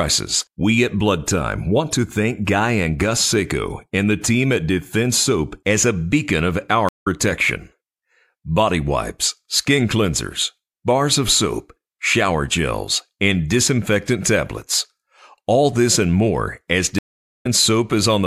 crisis, we at Blood Time want to thank Guy and Gus Seiko and the team at Defense Soap as a beacon of our protection. Body wipes, skin cleansers, bars of soap, shower gels, and disinfectant tablets. All this and more as Defense Soap is on the